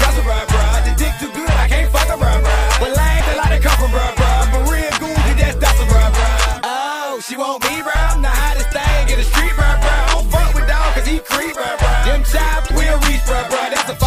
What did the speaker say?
trust a bruh bruh. The dick too good, I can't fuck a bruh bruh. But lame, they like to come from bruh bruh. But real goon, you just dust a bruh Oh, she want me bruh bruh. the hottest thing in the street bruh bruh. don't fuck with dog, he creep bruh bruh. Them child will reach bruh bruh. That's a